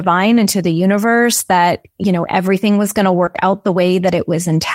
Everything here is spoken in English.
divine and to the universe that, you know, everything was going to work out the way that it was